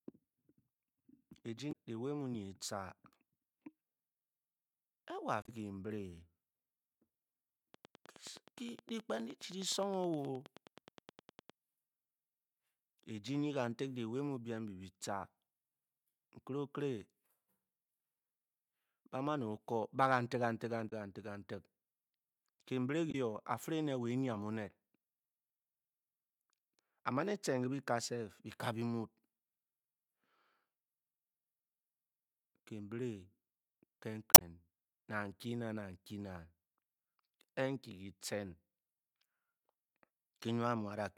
a ge de way imu nke tar a war kembele lepken le chi le song or wor oh a ji nye kan tep de way mu bem mbe ba tar nkele okele ba man o kur ba kan tep kan tep kembele gafio a fle me idae a yeam o'nel a man jen le ba ka self be kot be mule kembele keli otele munen na nkina na nkina a ntu ke jen ga Wong ara